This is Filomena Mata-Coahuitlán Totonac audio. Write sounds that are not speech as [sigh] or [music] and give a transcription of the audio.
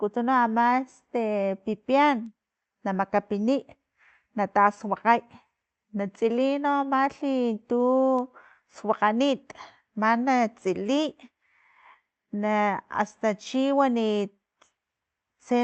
ama "este" [hesitation] pipian na makapiniy na tasuakgay na tsiliy no amalhi tu, suakganit mani natsiliy na asta chiwani tse